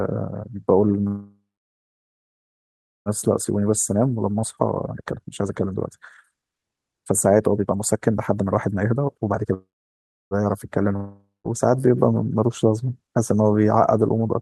بقول للناس لا سيبوني بس انام ولما اصحى نتكلم مش عايز اتكلم دلوقتي فساعات هو بيبقى مسكن لحد ما الواحد ما يهدى وبعد كده يعرف يتكلم وساعات بيبقى ملوش لازمه حاسس ان هو بيعقد الامور